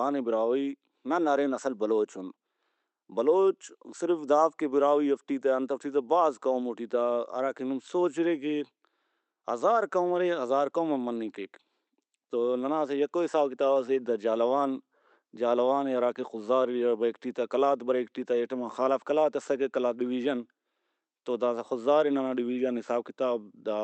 زبانے براہوئی نن ارین اصل بلوچ اُن بلوچ صرف دا اف کہ براہوئی اف ٹی تہ انت اف ٹی تہ بھاز قومو ٹی تہ ہراکہ نم سوچرے کہ ہزار قوم ارے ہزار قوم ہم مننگ کیک۔ تو ننا اسہ یکہ او حساب کتاب سے دا جہلاوان جہلاوانے ہراکہ خضدار ایریا بریک ٹی تہ قلات بریک ٹی تہ اے ٹائما خان آف قلات اسکہ قلات ڈویژن تو داسہ خضدارے ننا ڈویژن حساب کتاب دا